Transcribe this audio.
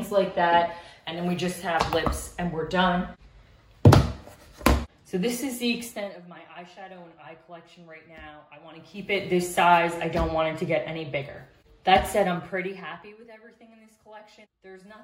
like that and then we just have lips and we're done. So this is the extent of my eyeshadow and eye collection right now. I wanna keep it this size. I don't want it to get any bigger. That said, I'm pretty happy with everything in this collection. There's